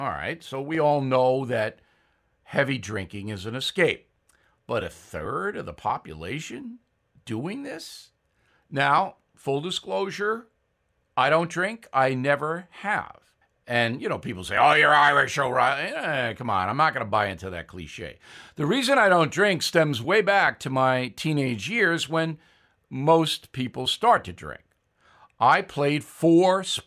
All right, so we all know that heavy drinking is an escape. But a third of the population doing this? Now, full disclosure, I don't drink. I never have. And, you know, people say, oh, you're Irish, oh, right. Eh, come on, I'm not going to buy into that cliche. The reason I don't drink stems way back to my teenage years when most people start to drink. I played four